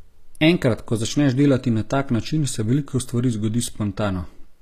Enkrat, ko začneš delati na tak način, se veliko stvari zgodi spontano.